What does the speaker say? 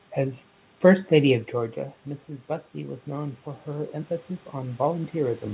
As First Lady of Georgia, Mrs. Busbee was known for her emphasis on volunteerism.